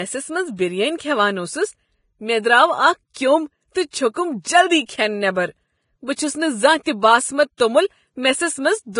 Masses منٛز بِریانی كھیوان اوسُس، مےٚ درٛاو اكھ کیوٚم تہ چھوٚکُم جلدی كھٮ۪ن نیبر۔ بہٕ چھس نہٕ زانٛہہ تہ باسمتہِ توٚمُل میسس منٛز